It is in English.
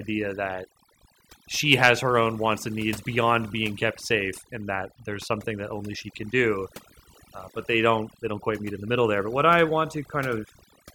idea that she has her own wants and needs beyond being kept safe, and that there's something that only she can do. Uh, but they don't they don't quite meet in the middle there. But what I want to kind of